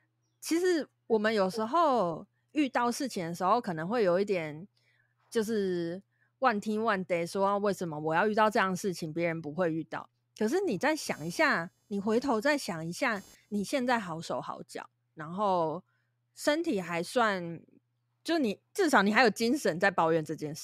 其实我们有时候遇到事情的时候，可能会有一点，就是万听万得说，为什么我要遇到这样的事情，别人不会遇到。可是你再想一下，你回头再想一下，你现在好手好脚，然后身体还算，就你至少你还有精神在抱怨这件事